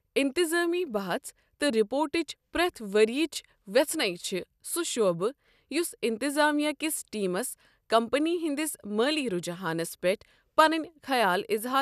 انتظامی بحژ تہٕ رِپورٹٕچ پرٛٮ۪تھ ؤرِۍ یٕچ وٮ۪ژھٕنے چھِ سُہ شعبہٕ یُس انتظامیہ کِس ٹیمس کمپنی ہنٛدِس مٲلی رُجحانَس پٮ۪ٹھ پَنٕنۍ خیال اظہار